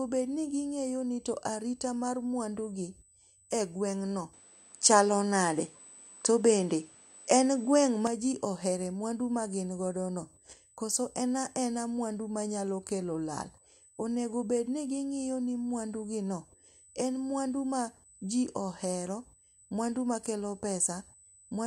bed ni ging'eyo ni to arita mar mwandu gi e gweng' no chalo nade. To bende en gweng' ma ji ohere mwandu ma gin godo no. Koso en ena mwandu manyalo kelo lal. Onego bed ni ging'iyo ni mwandu gi no en mwandu ma ji ohero, mwandu makelo pesa.